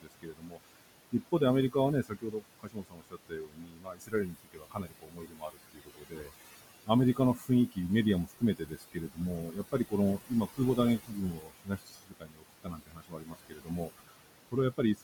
ですけれども一方でアメリカはね先ほど樫本さんおっしゃったように、まあ、イスラエルについてはかなりこう思い入れもあるっていうことで、アメリカの雰囲気、メディアも含めてですけれども、やっぱりこの今、空母打撃群を東地中海に送ったなんて話もありますけれども、これはやっぱりイス